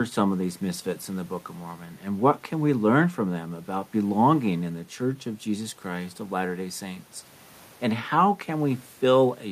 some of these misfits in the Book of Mormon, and what can we learn from them about belonging in the Church of Jesus Christ of Latter day Saints? And how can we feel a